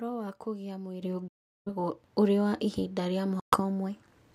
wa kũiga mwĩrĩ ũngĩ ũkoragwo ũrĩ wa ihinda rĩa mwaka ũmwe.